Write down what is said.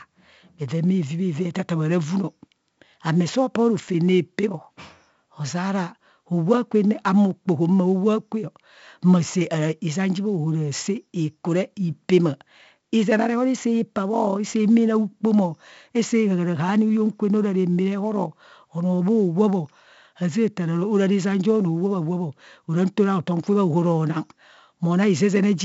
bheven bhevi bhevi ethatabaa rovunọ, ame soo pa rofem nepebho ozeara howap kwanne ahumo okpoho maa wap kwe ma saa izem je bhaohara asaa ikure ipema izen are he isi paa bho, isi humo inang ukpomo, asaa hahare hune huyeng kwenne ora rama rehorọ onoo bho wap ọ haza athararo ora izam jo onọọ owap a wap ọ ora nto ra hotom kwe bhahara honang monang izezene